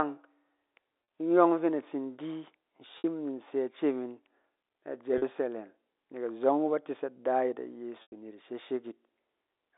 nyɔng fɛ na tsi di in shim in sɛ ice min na jeruselem nɛk azɔng wu fɛ ba tes ada yit ayeso, anet isheshek yit.